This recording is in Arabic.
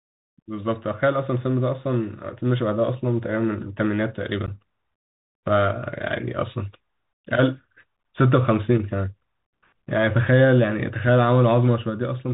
بالظبط تخيل اصلا الفيلم ده اصلا فيلم شبه ده اصلا تقريبا من الثمانينات تقريبا فيعني اصلا اقل 56 كمان يعني تخيل يعني تخيل عملوا عظمه شبه دي اصلا